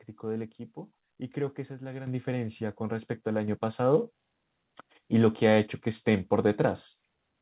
táctico del equipo y creo que esa es la gran diferencia con respecto al año pasado y lo que ha hecho que estén por detrás.